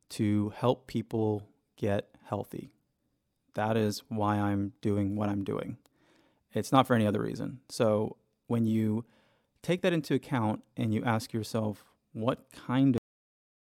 to help people get healthy, that is why I'm doing what I'm doing. It's not for any other reason. So when you take that into account and you ask yourself, what kind ingredients